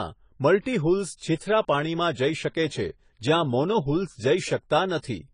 Multihulls છીછરા પાણીમાં જઈ શકે છે જ્યાં મોનોહુલ્સ જઈ શકતા નથી.